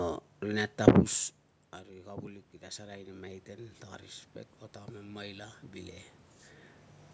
ri nat tapus, ari kavulik kita asereai ni maiten. Ta ka respect, ta ka mamaila bile.